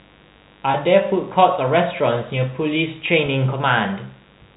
are there food courts or restaurants near Police Training Command